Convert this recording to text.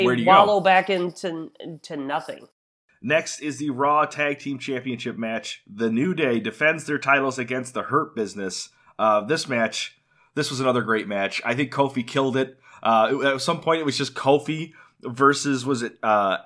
wallow go? back into to nothing. Next is the Raw Tag Team Championship match. The New Day defends their titles against the Hurt Business. Uh, this match, this was another great match. I think Kofi killed it. Uh, at some point, it was just Kofi versus was it uh,